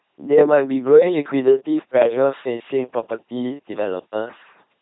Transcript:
there might be growing liquidity pressure facing property developers